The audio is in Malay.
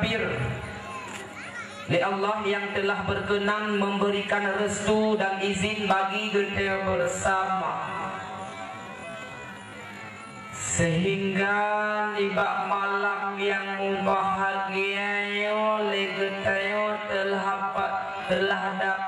Li Allah yang telah berkenan memberikan restu dan izin bagi kita Bersama Sehingga libat malam yang membahagianya Legatayo telah, telah